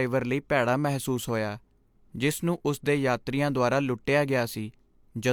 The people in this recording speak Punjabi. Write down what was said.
ਡਰਾਈਵਰ ਲਈ ਭੈੜਾ ਮਹਿਸੂਸ ਹੋਇਆ, ਜਿਸ ਨੂੰ ਉਸ ਦੇ ਯਾਤਰੀਆਂ ਦੁਆਰਾ ਲੁੱਟਿਆ ਗਿਆ ਸੀ